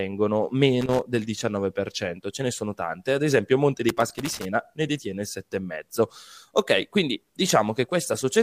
detengono meno del 19%, ce ne sono tante, ad esempio Monte dei Paschi di Siena ne detiene il 7,5%. Ok, quindi diciamo che questa società